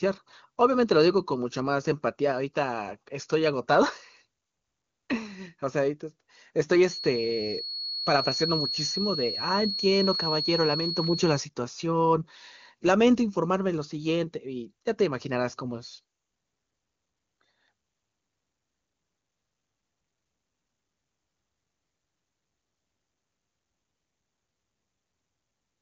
Obviamente lo digo con mucha más empatía. Ahorita estoy agotado. O sea, ahorita est- estoy este parafraseando muchísimo de, ah, entiendo, caballero, lamento mucho la situación. Lamento informarme lo siguiente. Y ya te imaginarás cómo es.